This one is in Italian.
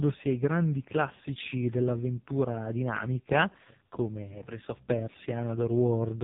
ai grandi classici dell'avventura dinamica, come Prince of Persia, Another World,